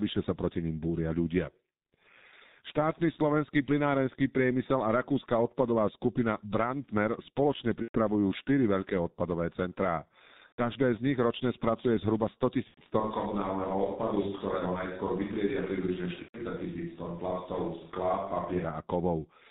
navyše sa proti ním búria ľudia. Štátny slovenský plinárenský priemysel a rakúska odpadová skupina Brandner spoločne pripravujú štyri veľké odpadové centrá. Každé z nich ročne spracuje zhruba 100 tisíc tón komunálneho odpadu, z ktorého najskôr vytriedia približne 40 tisíc tón plastov, skla, papiera a kovov.